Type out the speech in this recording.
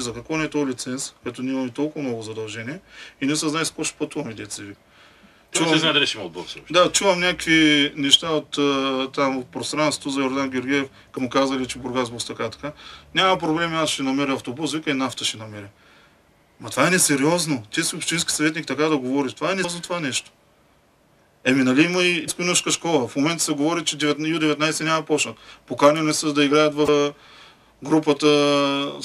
за какво не е този лиценз, като ние имаме толкова много задължения и не знае с какво ще пътуваме, деца вика. Чувам, не знае дали ще има отбор също. Да, чувам някакви неща от там в пространството за Йордан Георгиев, като му казали, че Бургас бус така така. Няма проблеми, аз ще намеря автобус, вика и нафта ще намеря. Ма това е несериозно. Ти си общински съветник така да говориш. Това е несериозно това нещо. Еми, нали има и детско и школа. В момента се говори, че Ю-19 няма почнат. Поканени са да играят в групата